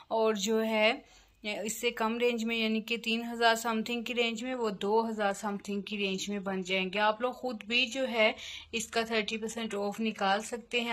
और जो है इससे कम रेंज में यानी कि तीन हज़ार समथिंग की रेंज में वो दो हज़ार समथिंग की रेंज में बन जाएंगे आप लोग ख़ुद भी जो है इसका थर्टी परसेंट ऑफ़ निकाल सकते हैं